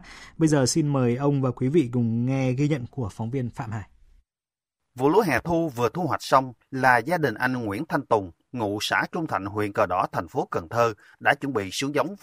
Bây giờ xin mời ông và quý vị cùng nghe ghi nhận của phóng viên Phạm Hải. Vụ lúa hè thu vừa thu hoạch xong là gia đình anh Nguyễn Thanh Tùng, ngụ xã Trung Thạnh, huyện Cờ Đỏ, thành phố Cần Thơ đã chuẩn bị xuống giống